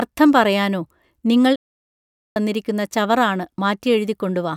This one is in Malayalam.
അർഥം പറയാനൊ? നിങ്ങൾ വന്നിരിക്കുന്ന ചവറാണ് മാറ്റിയെഴുതിക്കൊണ്ടു വാ